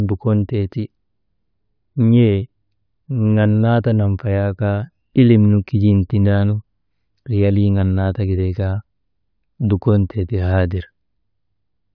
ndukon teeti n̰ee ŋannaata nanfayaa kaa ilim nu kigin tindaanu riyaalii ŋanaa ti giday kaa dukontee ti haadir.